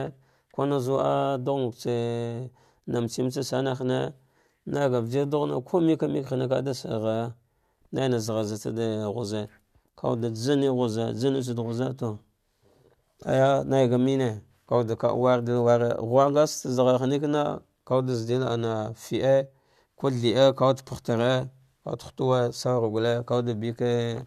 ɗughnahhene naga vijirɗughina kameke hne kada saghaya naina zaɗa rgh te huze kuwute jane ghuze jane tsa wuɗe ghune to a jja naiga mane kauwuɗ ka ɗa wardil wura, ghumga astezaɗra hane kon kawuɗ da zadil ana fide ko thirde kawuuld paghta araya kate ghuwe saura gulle, kawude beke